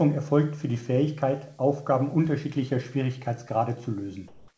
erfolgt für die Fähigkeit, Aufgaben unterschiedlicher Schwierigkeitsgrade zu lösen.